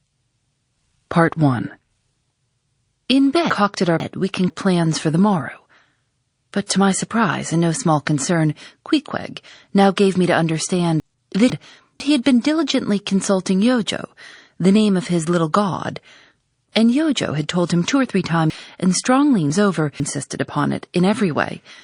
Part 1 In bed, we concocted our plans for the morrow. But to my surprise and no small concern, Queequeg now gave me to understand that he had been diligently consulting Yojo, the name of his little god, and Yojo had told him two or three times over, and strongly insisted upon it in every way,